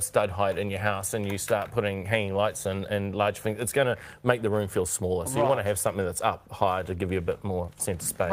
stud height in your house and you start putting hanging lights and, and large things, it's going to make the room feel smaller. So right. you want to have something that's up higher to give you a bit more centre space.